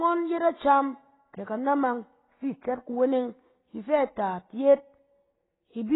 ngɔn yet acam, kɛ kanamang fi i tsɛt kuweneng. Ifɛ taat yet, i bi